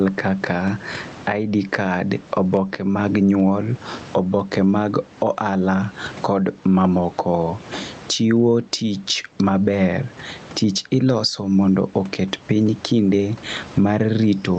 kaka ID card, oboke mag nyuol, oboke mag ohala, kod mamoko. Chiwo tich maber, tich iloso mondo oket piny kinde mar rito